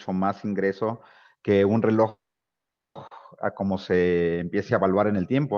más ingreso que un reloj a como se empiece a evaluar en el tiempo.